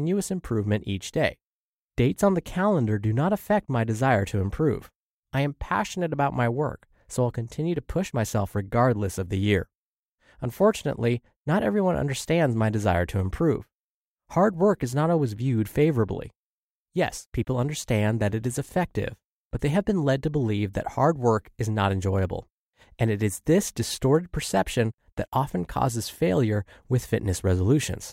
improvement each day. Dates on the calendar do not affect my desire to improve. I am passionate about my work, so I'll continue to push myself regardless of the year. Unfortunately, not everyone understands my desire to improve. Hard work is not always viewed favorably. Yes, people understand that it is effective, but they have been led to believe that hard work is not enjoyable. And it is this distorted perception that often causes failure with fitness resolutions.